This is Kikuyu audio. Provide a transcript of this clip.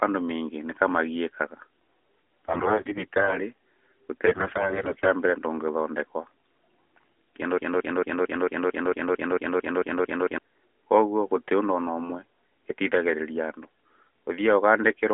andũ maingĩ nĩtamagiĩkaga, tondũ wathiĩ thibitarĩ ũtarĩ na SHA ĩ no, wa mbere ndũngĩthondekwo. Kĩndũ kogwo gũtiĩ o na ũndũ ũmwe ĩteithagĩrĩria andũ, ũthĩyaga ũkandĩkĩrwo,